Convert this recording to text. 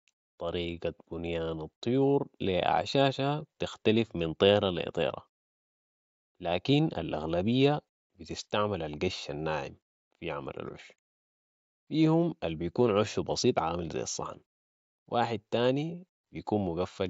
طريقة بنيان الطيور لي اعشاشا بتختلف من طيرة لي طيرة. لاكين الأغلبية بتستعمل القش الناعم في عمل العش. فيهم البيكون عشو بسيط عامل زي الصحن واحد تاني بيكون مقفل